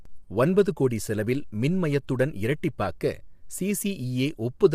ஒன்பது கோடி செலவில் மின்மயத்துடன் இரட்டிப்பாக்க சிசிஈஏ ஒப்புதல்